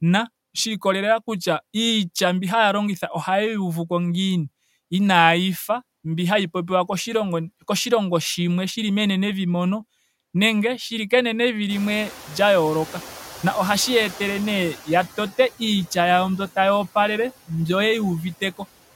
Na shiikolela kutya iitya mbi haya longtha ohaya yi uvuko ngiini inaayi fa mbi hayi popiwa koshilongo koshilongo shimwe shili menenevi mono. nenge shili kenenevi limwe lya yooloka. Na ohashi ya etele nee ya tote iitya yawo mbyo tay opalele. mbyo yeyi uviteko.